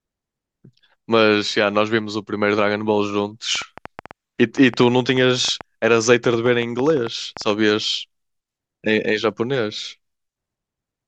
Mas já, nós vimos o primeiro Dragon Ball juntos e, e tu não tinhas. Eras hater de ver em inglês, só vias em, em japonês.